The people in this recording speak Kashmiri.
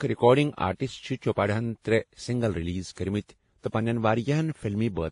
رِکارڈِنٛگ آرٹِسٹ چھِ چوپڈاہن ترٛےٚ سِنٛگَل رِلیٖز کٔرِمٕتی تہٕ پنٛنیٚن واریاہن فِلمی بٲتَن